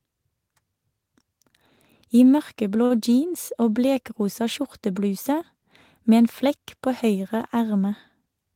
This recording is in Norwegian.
I mørkeblå jeans og blekrosa skjortebluse , med en flekk på høyre erme.